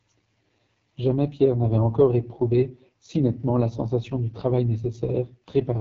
Jamais Pierre n'avait encore éprouvé si nettement la sensation du travail nécessaire,